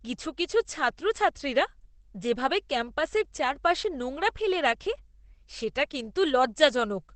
কিছু কিছু ছাত্রছাত্রীরা যেভাবে ক্যাম্পাসের চারপাশে নোংরা ফেলে রাখে সেটা কিন্তু লজ্জাজনক!